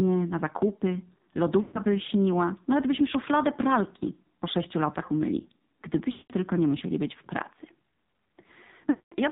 na zakupy, lodówka by lśniła, nawet byśmy szufladę pralki po sześciu latach umyli, gdybyśmy tylko nie musieli być w pracy. No ja